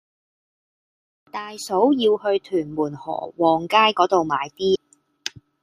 大嫂要去屯門河旺街嗰度買啲嘢